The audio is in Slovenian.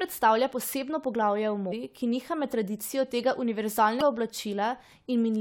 predstavlja posebno poglavje v modi, ki niha med tradicijo tega univerzalnega oblačila in